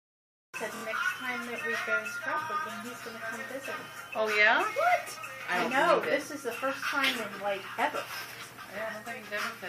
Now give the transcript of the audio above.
said next time that we go scrapbooking, he's going to come visit Oh, yeah? What? I, I know. This is the first time in, like, ever. Yeah, I don't think he's ever